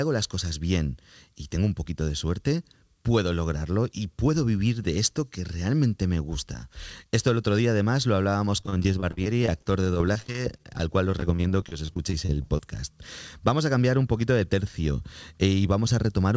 hago las cosas bien y tengo un poquito de suerte, puedo lograrlo y puedo vivir de esto que realmente me gusta. Esto el otro día además lo hablábamos con Jess Barbieri, actor de doblaje, al cual os recomiendo que os escuchéis el podcast. Vamos a cambiar un poquito de tercio eh, y vamos a retomar